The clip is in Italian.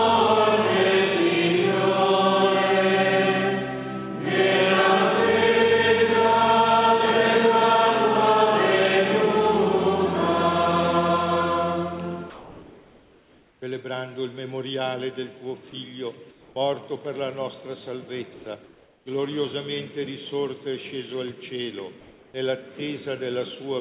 celebrando il memoriale del tuo Figlio, morto per la nostra salvezza, gloriosamente risorto e sceso al cielo, nell'attesa della sua